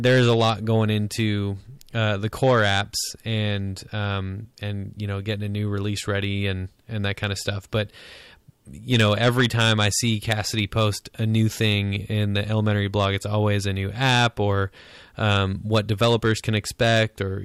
there's a lot going into uh, the core apps and um, and you know getting a new release ready and and that kind of stuff, but you know, every time I see Cassidy post a new thing in the elementary blog, it's always a new app or um, what developers can expect or,